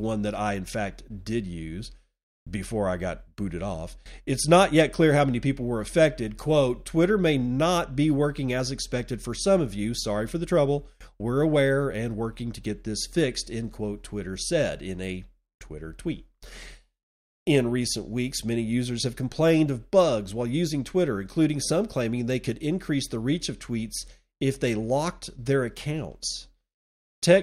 one that I, in fact, did use before I got booted off. It's not yet clear how many people were affected. Quote, Twitter may not be working as expected for some of you. Sorry for the trouble. We're aware and working to get this fixed, end quote, Twitter said in a Twitter tweet. In recent weeks, many users have complained of bugs while using Twitter, including some claiming they could increase the reach of tweets if they locked their accounts. Tech